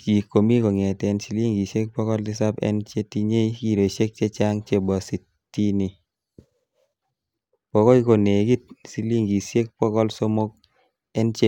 komi kongeten silingisiek bogol tisap en chetinye kiloisiek chechang chebo sitini, bokoi konekit silingisiek bogol somok en